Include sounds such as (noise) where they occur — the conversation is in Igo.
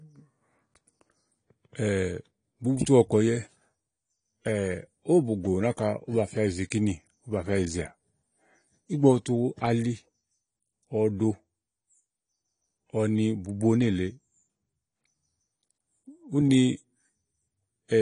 (hesitation) bubutu ɔ̀kɔ̀yɛ (hesitation) ówò bògò náka ówó ba fía yize kínì, ówó ba fía yizeà ígbɔ ɔwɔ tu ali ɔwɔ ɖo, ɔwɔ ni bubo nélèe, úni (hesitation)